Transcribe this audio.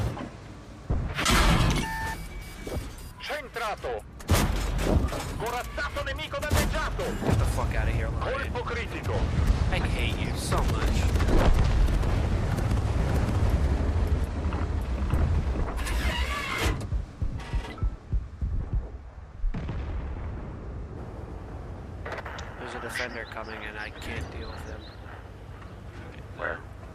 out of here I hate you so much.